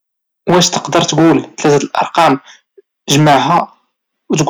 واش تقدر تقول ثلاثة د الارقام جمعها وتقول